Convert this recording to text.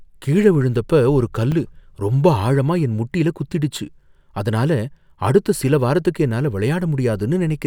கீழ விழுந்தப்ப ஒரு கல்லு ரொம்ப ஆழமா என் முட்டில குத்திடுச்சு. அதுனால அடுத்த சில வாரத்துக்கு என்னால விளையாட முடியாதுன்னு நனைக்கிறேன்.